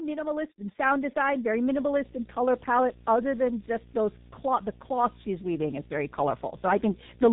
minimalist in sound design, very minimalist in color palette, other than just those cloth, the cloth she's weaving is very colorful. So I think the